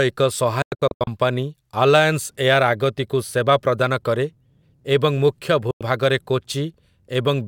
ଏକ ସହାୟକ company Alliance Air ଆଗତିକୁ ସେବା ପ୍ରଦାନ କରେ ଏବଂ ମୁଖ୍ୟ ଭୂଭାଗରେ କୋଚି ଏବଂ